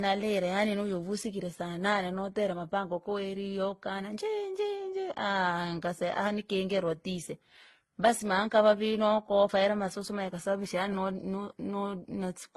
nalire yaani nojavusi kire saa nane notera mapanga okoweri yakana aaha nkaseya aaha ni kingirirwa rotise. Basi mankava vii nokova yare masusu mayakasababisha yaani no- no- no- nonasikosire